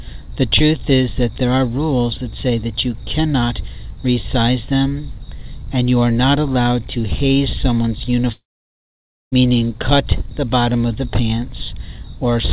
The truth is that there are rules that say that you cannot resize them and you are not allowed to haze someone's uniform, meaning cut the bottom of the pants or